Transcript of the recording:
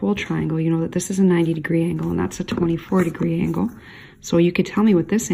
whole triangle, you know that this is a 90 degree angle and that's a 24 degree angle. So you could tell me what this